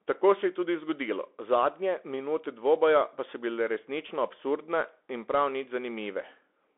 Tako se je tudi zgodilo, zadnje minute dvoboja pa so bile resnično absurdne in prav nič zanimive.